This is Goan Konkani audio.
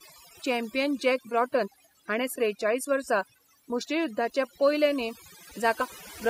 चॅम्पियन जॅक ब्रॉटन हाणें त्रेचाळीस वर्सा मुष्टियुध्दाचे पयले नेम, जाका